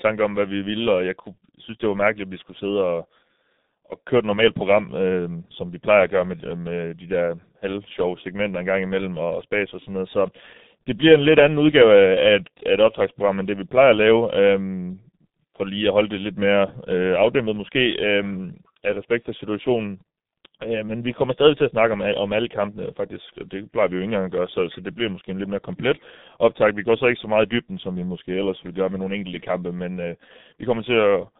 tanke om, hvad vi ville, og jeg kunne, synes, det var mærkeligt, at vi skulle sidde og, og køre et normalt program, øh, som vi plejer at gøre med, med de der halvsjove segmenter en gang imellem, og, og spas og sådan noget. Så det bliver en lidt anden udgave af, et, af et optagsprogram, end det vi plejer at lave, øh, for lige at holde det lidt mere øh, afdæmmet måske, øh, af respekt for situationen. Øh, men vi kommer stadig til at snakke om, om alle kampene, faktisk, og det plejer vi jo ikke engang at gøre, så, så det bliver måske en lidt mere komplet optag. Vi går så ikke så meget i dybden, som vi måske ellers ville gøre med nogle enkelte kampe, men øh, vi kommer til at